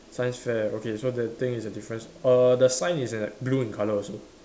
science fair okay so the thing is a difference err the sign is a blue in color also